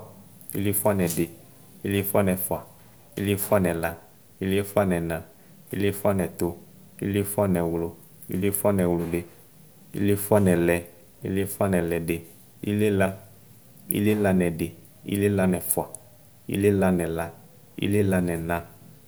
ilieƒʋa nɛdi ilieƒʋa nɛƒʋa ilieƒʋa nɛla ilieƒʋa nɛnɛ ilieƒʋa nɛtʋ ilieƒʋa nɛwlʋ iliefʋa nɛlʋlʋdi ilieƒʋa nɛlɛ ilieƒʋa nɛlɛdi iliela iliela nude cliela nɛƒʋa iliela nɛla iliela nɛmɛ